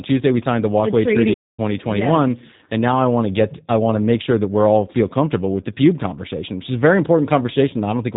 Tuesday we signed the Walkway the treaty. 2021. Yes. And now I want to get, I want to make sure that we're all feel comfortable with the pube conversation, which is a very important conversation that I don't think